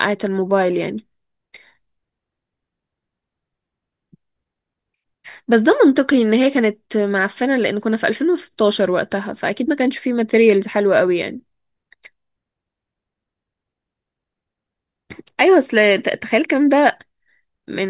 وقعت الموبايل يعني بس ده منطقي ان هي كانت معفنه لان كنا في 2016 وقتها فاكيد ما كانش فيه ماتيريالز حلوه قوي يعني ايوه اصل ت- تخيل الكلام ده